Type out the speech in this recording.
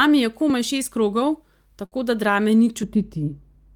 nami je komaj šest krogov, tako da drame ni čutiti.